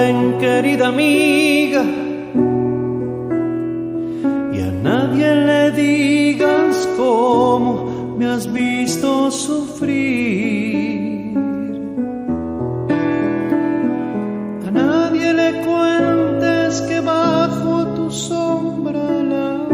Ven, querida amiga, y a nadie le digas cómo me has visto sufrir. cuentes que bajo tu sombra la